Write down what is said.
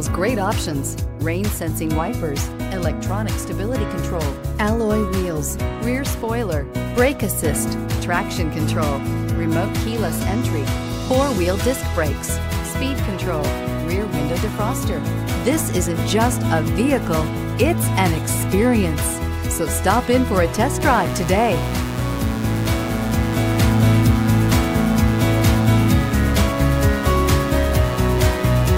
great options. Rain sensing wipers, electronic stability control, alloy wheels, rear spoiler, brake assist, traction control, remote keyless entry, four-wheel disc brakes, speed control, rear window defroster. This isn't just a vehicle, it's an experience. So stop in for a test drive today.